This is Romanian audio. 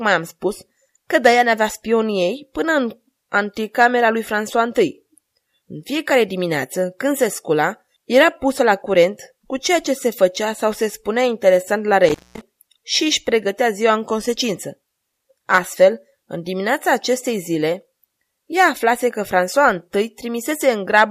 am spus, că Diana avea spionii ei până în anticamera lui François I. În fiecare dimineață, când se scula, era pusă la curent cu ceea ce se făcea sau se spunea interesant la rege și își pregătea ziua în consecință. Astfel, în dimineața acestei zile, ea aflase că François I trimisese în grabă